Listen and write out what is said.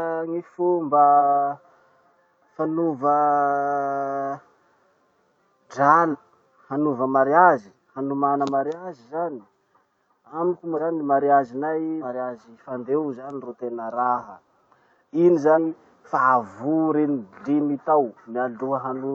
gny fomba fanova drala hanova mariazy, hanomana mariazy zany. Amiko moa zany, mariazinay, mariazy fandeo ro tena raha. Iny zany fa avory iny, limy tao mialoha hanaova